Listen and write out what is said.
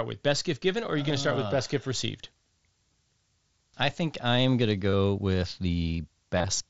with? Best gift given, or are you going to start uh, with best gift received? I think I am going to go with the best